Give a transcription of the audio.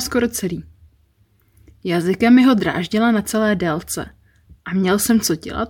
skoro celý. Jazykem mi ho dráždila na celé délce. A měl jsem co dělat,